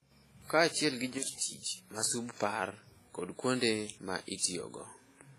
Kaachiel gi jotich ma subpar kod kuonde ma itiyogo.